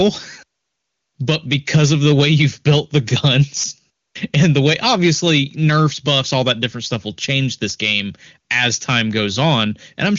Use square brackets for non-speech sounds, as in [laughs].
[laughs] But because of the way you've built the guns, and the way obviously nerfs, buffs, all that different stuff will change this game as time goes on. And I'm